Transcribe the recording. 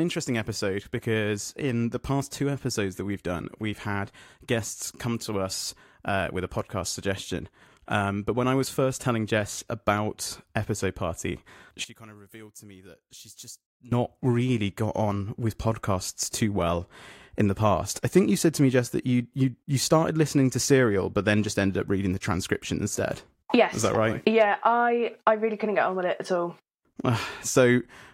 interesting episode because in the past two episodes that we've done, we've had guests come to us uh, with a podcast suggestion um, but when I was first telling Jess about Episode Party, she kind of revealed to me that she's just not really got on with podcasts too well in the past. I think you said to me, Jess, that you you you started listening to Serial, but then just ended up reading the transcription instead. Yes, is that right? Yeah, I I really couldn't get on with it at all. So